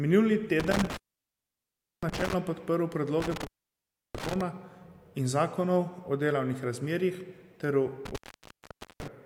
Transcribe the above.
Minuli teden podprl predloge zakona in zakonov o delovnih razmerjih ter o